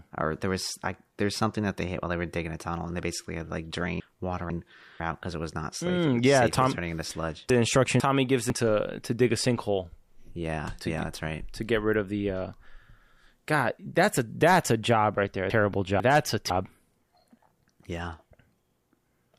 or there was like there's something that they hit while they were digging a tunnel, and they basically had like drain water out because it was not safe. Mm, yeah, safe Tom, turning into sludge. Tommy gives the instruction to to dig a sinkhole. Yeah, to, yeah, that's right. To get rid of the. Uh, God, that's a that's a job right there. That's a terrible job. Yeah.